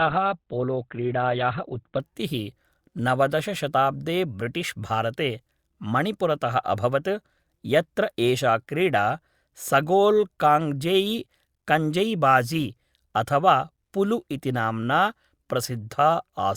पोलोक्रीडायाः उत्पत्तिः नवदश शताब्दे ब्रिटिश्भारते, मणिपुरतः अभवत्, यत्र एषा क्रीडा सगोल् काङ्गजेइ कञ्जैबाज़ी, अथ वा पुलु इति नाम्ना प्रसिद्धा